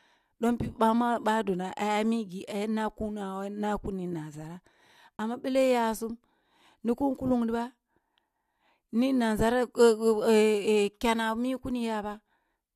dom pib bar mina badona aye migi ayar na kunuwa kana kunu nazara amma bere yasum ni kun kullung ri ba, ni nazara kena a mi kuniya ba